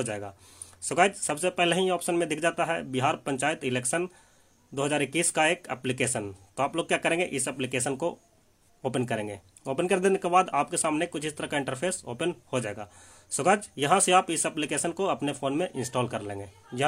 जाएगा सो सबसे पहले ही ऑप्शन में दिख जाता है बिहार पंचायत इलेक्शन 2021 का एक एप्लीकेशन तो आप लोग क्या करेंगे इस एप्लीकेशन को ओपन करेंगे ओपन कर देने के बाद आपके सामने कुछ इस तरह का इंटरफेस ओपन हो जाएगा सो यहाँ से आप इस एप्लीकेशन को अपने फ़ोन में इंस्टॉल कर लेंगे जी हाँ